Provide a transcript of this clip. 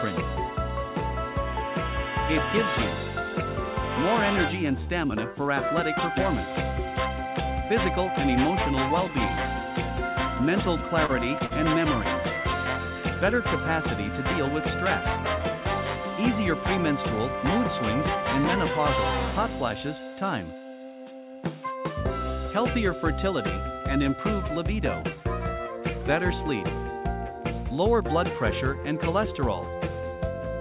It gives you more energy and stamina for athletic performance, physical and emotional well-being, mental clarity and memory, better capacity to deal with stress, easier premenstrual, mood swings, and menopausal, hot flashes, time healthier fertility, and improved libido, better sleep, lower blood pressure and cholesterol,